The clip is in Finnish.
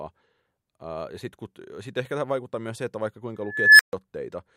ja sitten sit ehkä tähän vaikuttaa myös se, että vaikka kuinka tiedotteita,